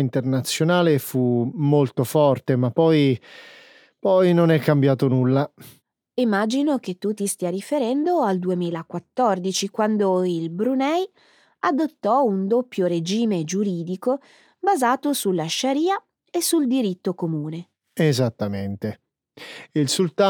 internazionale fu molto forte, ma poi, poi non è cambiato nulla. Immagino che tu ti stia riferendo al 2014, quando il Brunei adottò un doppio regime giuridico basato sulla Sharia e sul diritto comune. Esattamente. Il sultano